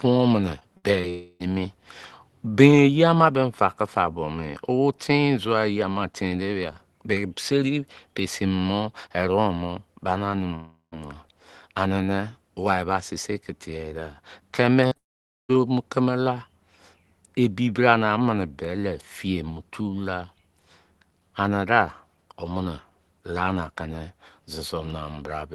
poon mini, be nemi. O wo tin zua eye ama tin de bia, be seni pesi mo, ere wou, bani a nemu nemugha. Anini, wai ba sisei ki treghe da, kimi duo mu kimi la, ebi bra ani beli fiye mu tu la. Anida, womini, la ni aki ni zozo naa mo bra be.